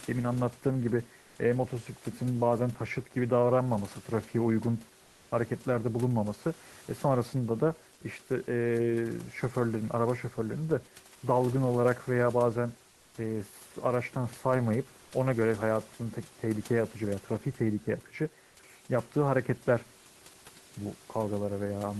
Demin anlattığım gibi e, motosikletin bazen taşıt gibi davranmaması, trafiğe uygun hareketlerde bulunmaması, e, sonrasında da işte e, şoförlerin, araba şoförlerinin de dalgın olarak veya bazen e, s- araçtan saymayıp ona göre hayatını te- tehlikeye atıcı veya trafiği tehlikeye atıcı yaptığı hareketler bu kavgalara veya